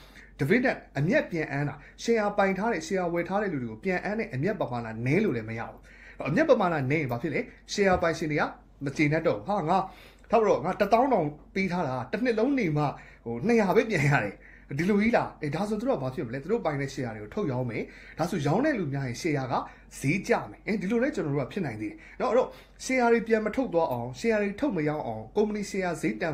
dividend အမျက်ပြန်အန်းတာ share ပိုင်ထားတဲ့ share ဝယ်ထားတဲ့လူတွေကိုပြန်အန်းတဲ့အမျက်ပမာဏနည်းလို့လည်းမရဘူးအမျက်ပမာဏနည်းရင်ဘာဖြစ်လဲ share ပိုင်ရှင်တွေကမကျေနပ်တော့ဟာငါထောက်တော့ငါ1000တောင်ပေးထားတာတစ်နှစ်လုံးနေမှဟို200ပဲပြန်ရတယ်ဒီလိုကြီးလားအဲဒါဆိုသူတို့ကဘာဖြစ်မလဲသူတို့ပိုင်တဲ့ share တွေကိုထုတ်ရောင်းမယ်ဒါဆိုရောင်းတဲ့လူများရဲ့ share ကဈေးကျမယ်အဲဒီလိုလဲကျွန်တော်တို့ကဖြစ်နိုင်သေးတယ်เนาะအဲ့တော့ share တွေပြန်မထုတ်သွားအောင် share တွေထုတ်မရောင်းအောင် company share ဈေးတန်